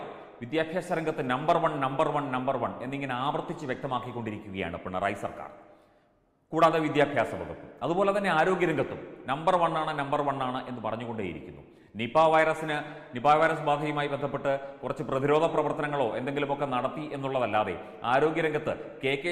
വിദ്യാഭ്യാസ രംഗത്ത് number one number one number one എന്നിങ്ങനെ ആവർത്തിച്ച് വ്യക്തമാക്കിക്കൊണ്ടിരിക്കുകയാണ് പിണറായി സർക്കാർ കൂടാതെ വിദ്യാഭ്യാസ വകുപ്പ് അതുപോലെ തന്നെ ആരോഗ്യരംഗത്തും നമ്പർ വൺ ആണ് നമ്പർ വൺ ആണ് എന്ന് പറഞ്ഞുകൊണ്ടേയിരിക്കുന്നു നിപ വൈറസിന് നിപ വൈറസ് ബാധയുമായി ബന്ധപ്പെട്ട് കുറച്ച് പ്രതിരോധ പ്രവർത്തനങ്ങളോ എന്തെങ്കിലുമൊക്കെ നടത്തി എന്നുള്ളതല്ലാതെ ആരോഗ്യരംഗത്ത് കെ കെ